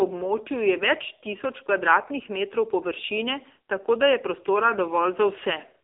območju je več tisoč kvadratnih metrov površine, tako da je prostora dovolj za vse.